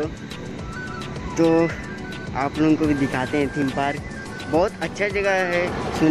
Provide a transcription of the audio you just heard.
तो आप लोगों को भी दिखाते हैं थीम पार्क बहुत अच्छा जगह है सुने